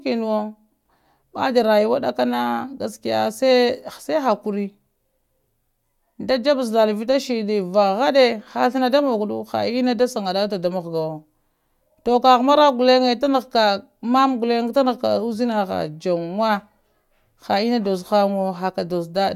mbunukulnowo baɗɗe rayawa dallana gaskiya sdi hakuri da jahha zaddal vita shiɗɗi vahaɗe ha thana da mowaɗo ghar enna da snagade de da mahgawo toh kaha marakua gullenge tanahka marauka gullenge uzinaha yenguwa ha enna dozowo ghangawe haka dozowo